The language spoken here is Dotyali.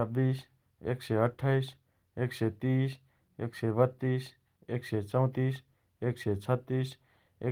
छब्बिस, एक सय अट्ठाइस, एक सय तिस, एक सय बत्तिस, एक सय चौतिस, एक सय छत्तिस,